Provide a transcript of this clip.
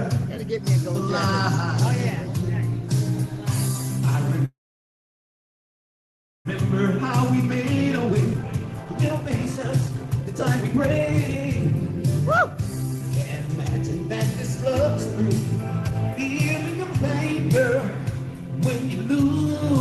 Gotta give me a gold jacket. Oh yeah. yeah. I remember how we made a way, a little faces, the time we prayed. when you lose.